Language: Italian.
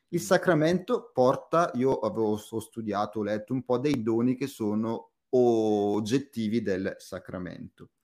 Il mm. sacramento porta, io avevo, ho studiato, ho letto un po' dei doni che sono oggettivi del sacramento.